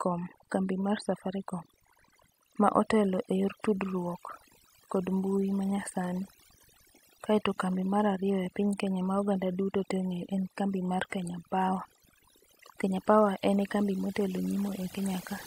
kambi mar Safaricom. Ma otelo eyor tudruok kod mbui ma nyasani. Kaeto kambi mar ariyo e piny Kenya ma oganda duto ong'eyo en kambi mar Kenya Power. Kenya Power en e kambi motelo e nyimo e Kenya ka,